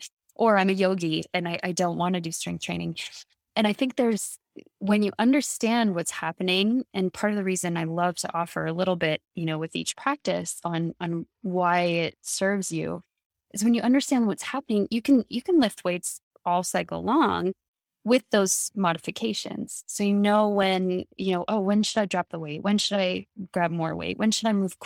or I'm a yogi and I, I don't want to do strength training. And I think there's, when you understand what's happening and part of the reason I love to offer a little bit, you know, with each practice on, on why it serves you is when you understand what's happening, you can, you can lift weights all cycle long with those modifications. So you know when, you know, oh, when should I drop the weight? When should I grab more weight? When should I move